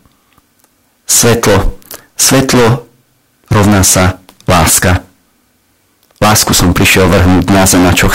Svetlo. Svetlo rovná sa láska. Lásku som prišiel vrhnúť na zem a čo